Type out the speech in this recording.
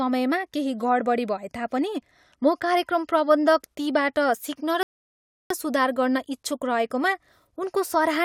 समयमा केही गडबडी भएता पनि, म कार्यक्रम प्रबन्धक तीबाट सिक्न र सुधार गर्न इच्छुक रहेकामा उनको सराहना